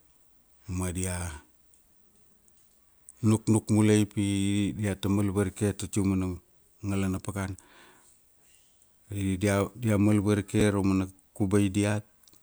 ma, dia nuknuk mulai pi diata mal varike ta tia umana ngalana pakana. I, dia, dia mal varike ra umana kubai diat,